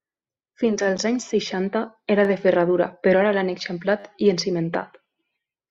Fins als anys seixanta era de ferradura, però ara l'han eixamplat i encimentat.